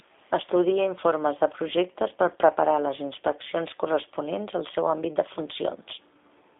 Estudia informes de projectes per preparar les inspeccions corresponents al seu àmbit de funcions.